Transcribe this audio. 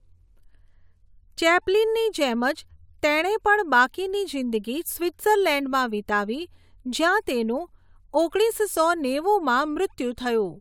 ચૅપ્લિનની જેમ જ તેણે પણ બાકીની જીંદગી સ્વિત્ઝલેન્ડમાં વિતાવી જ્યાં તેનું ઓગણીસો નેવુમાં મૃત્યું થયું.